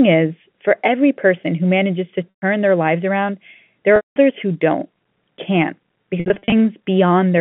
is, for every person who manages to turn their lives around, there others who don't, can't, because of things beyond their